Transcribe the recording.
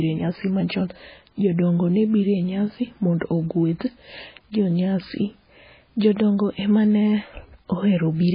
enyasi machon. Jodongo ne biro enyasi mondo ogwedh jonyasi. Jodongo emane ohero biro